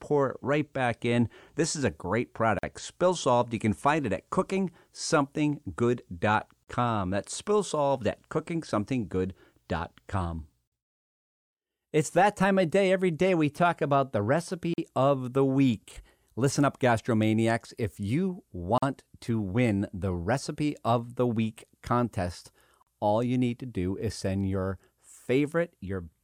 pour it right back in. This is a great product. Spill Solved, you can find it at cookingsomethinggood.com. That's Spill Solved at cookingsomethinggood.com. It's that time of day. Every day we talk about the recipe of the week. Listen up, gastromaniacs. If you want to win the recipe of the week contest, all you need to do is send your favorite, your